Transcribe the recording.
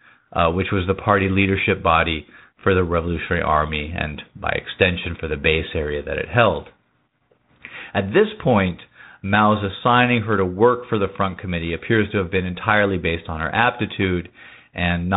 uh, which was the party leadership body for the Revolutionary Army and by extension for the base area that it held. At this point, Mao's assigning her to work for the front committee appears to have been entirely based on her aptitude and